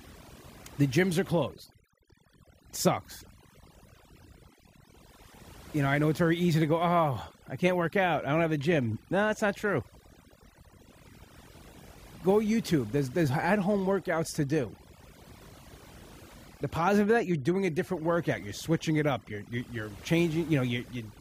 The gyms are closed. It sucks. You know, I know it's very easy to go, oh, I can't work out. I don't have a gym. No, that's not true. Go YouTube. There's, there's at home workouts to do. The positive of that, you're doing a different workout. You're switching it up. You're, you're, you're changing, you know, you're, you're